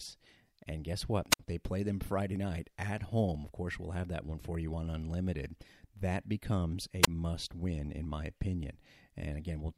And guess what? They play them Friday night at home. Of course, we'll have that one for you on Unlimited. That becomes a must win, in my opinion. And again, we'll